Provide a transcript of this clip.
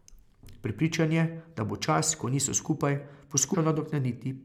Prepričan je, da bo čas, ko niso skupaj, poskušal nadoknaditi